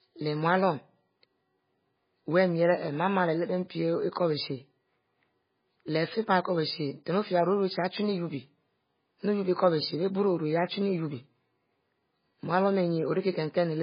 leh mualuom wu ari miel ari mama beh mpi ekubish leh fie ma ekuubishe rue-rue chic i chu nu iyobie yoru rwu chic ekwbish, ibie boro urue yah ichu nu yubic mualuom nyin ori kie ki. m-kim leh